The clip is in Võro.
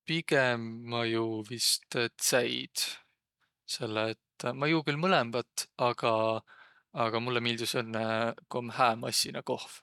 Pigem ma juu vist tsäid. Selle et ma juu külh mõlõmbat, aga, aga mullõ miildüs õnnõ, ku om hää massinakohv.